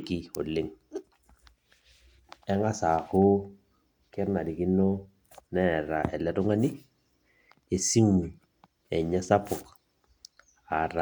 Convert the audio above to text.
oleng. Eng'asa aku kenarikino neeta ele tung'ani, esimu enye sapuk, ataa